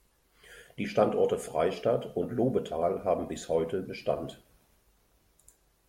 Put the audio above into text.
Die Standorte Freistatt und Lobetal haben bis heute Bestand.